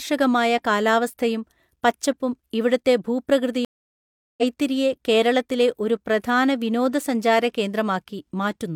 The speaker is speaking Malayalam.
ആകർഷകമായ കാലാവസ്ഥയും പച്ചപ്പും ഇവിടുത്തെ ഭൂപ്രകൃതിയും വൈത്തിരിയെ കേരളത്തിലെ ഒരു പ്രധാന വിനോദസഞ്ചാര കേന്ദ്രമാക്കി മാറ്റുന്നു.